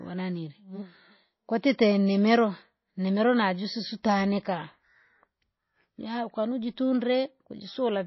wananile. Kwatite nimelwa, nimelwa najisusu taanika, ya- ukanujitundre kujisula